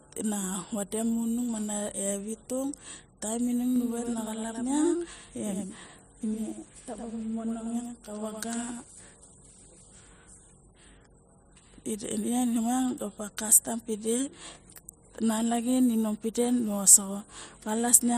vede mu nung na evi tung taem inung nu wet naxalap miang ine taba momongong ka vaga ine nien moxo kastam pide nalaxin inom pide moxo xalas nian